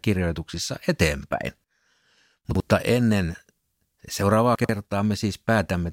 kirjoituksissa eteenpäin. Mutta ennen seuraavaa kertaa me siis päätämme